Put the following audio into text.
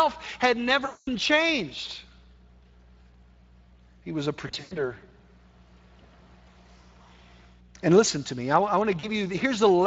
had never been changed. He was a pretender. And listen to me. I, I want to give you here's the